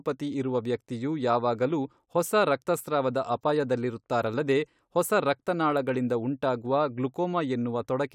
ಇರುವ ವ್ಯಕ್ತಿಯು ಯಾವಾಗಲೂ ಹೊಸ ರಕ್ತಸ್ರಾವದ ಅಪಾಯದಲ್ಲಿರುತ್ತಾರಲ್ಲದೆ, ಹೊಸ ರಕ್ತನಾಳಗಳಿಂದ ಉಂಟಾಗುವ ಗ್ಲುಕೋಮಾ ಎನ್ನುವ ತೊಡಕಿನ